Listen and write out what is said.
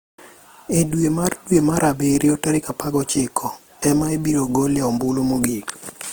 E dwe mar dwe mar abirio tarik 19 ema ibiro golie ombulu mogik.